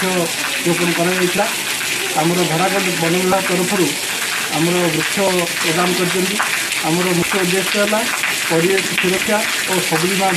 ରୋପଣ କରାଯାଇଥିଲା ଆମର ଧରାଗଡ଼ ବନ ବିଭାଗ ତରଫରୁ ଆମର ବୃକ୍ଷ ପ୍ରଦାନ କରିଛନ୍ତି ଆମର ମୁଖ୍ୟ ଉଦ୍ଦେଶ୍ୟ ହେଲା ପରିବେଶ ସୁରକ୍ଷା ଓ ସବୁଜିମା